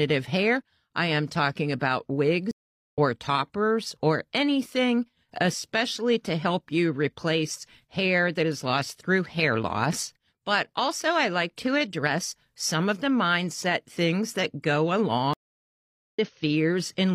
hair, I am talking about wigs or toppers or anything, especially to help you replace hair that is lost through hair loss. But also, I like to address some of the mindset things that go along the fears and